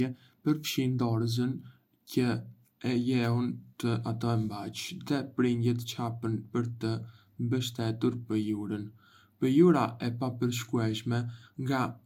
përfshijnë dorezën, që e lejon atë të e mbaç, dhe brinjët që hapen për të mbështetur pëlhurën. Pëlhura e papërshkueshme nga